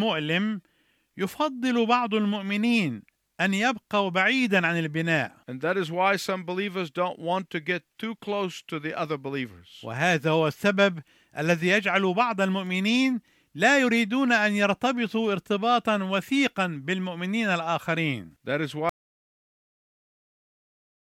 مؤلم يفضل بعض المؤمنين أن يبقوا بعيدا عن البناء. And that is why some believers don't want to get too close to the other believers. وهذا هو السبب الذي يجعل بعض المؤمنين لا يريدون أن يرتبطوا ارتباطا وثيقا بالمؤمنين الآخرين. That is why